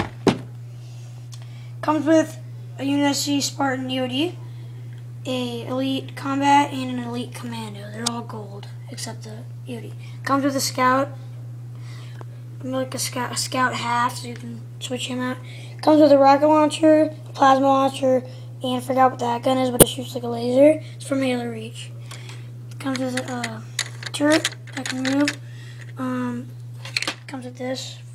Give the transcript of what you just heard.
comes with a UNSC Spartan EOD, a Elite Combat, and an Elite Commando. They're all gold, except the EOD. Comes with a Scout, like a scout, a scout half, so you can switch him out. Comes with a rocket launcher, plasma launcher, and I forgot what that gun is, but it shoots like a laser. It's from Halo Reach. Comes with a uh, turret that can move. Um, comes with this.